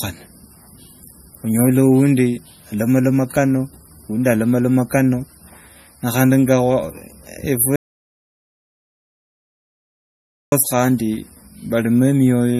Onyola oundi alomaloma kano oundi alomaloma kano na khandi nga efwe bosi handi barimo mioyo